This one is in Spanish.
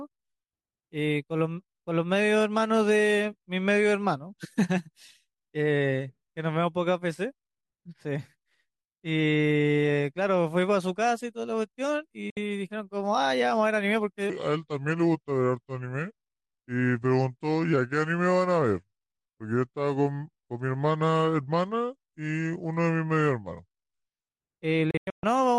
y con los, con los medio hermanos de mi medio hermano. eh, que nos vemos pocas veces. Sí. Y claro, fui para su casa y toda la cuestión y dijeron como, ah, ya vamos a ver anime porque a él también le gusta ver harto anime. Y preguntó, ¿ya qué anime van a ver? Porque yo estaba con, con mi hermana, hermana y uno de mis medio hermanos. Y le dijimos, no, vamos